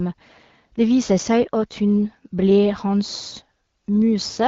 Det viser seg at hun ble hans muse.